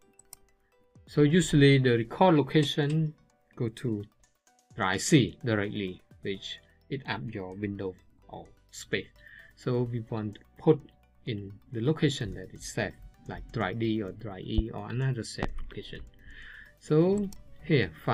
So usually the record location go to drive C directly, which it up your window or space. So we want to put in the location that is set, like drive D or drive E or another set location. So here